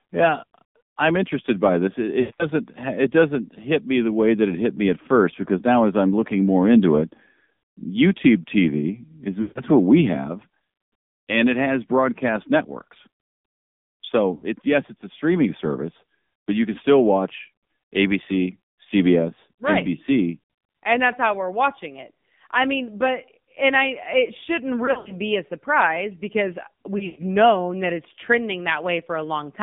Yeah, I'm interested by this. It, it, doesn't it doesn't hit me the way that it hit me at first because now as I'm looking more into it, YouTube TV is that's what we have and it has broadcast networks. So it yes, it's a streaming service, but you can still watch ABC, CBS, right. NBC, and that's how we're watching it. I mean, but and I it shouldn't really be a surprise because we've known that it's trending that way for a long